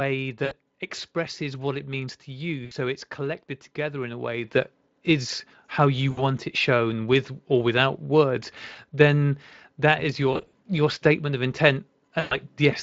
way that expresses what it means to you. So it's collected together in a way that is how you want it shown, with or without words. Then that is your your statement of intent and like yes